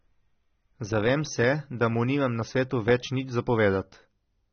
Zavem se, da mu nimam na svetu več nič za povedat.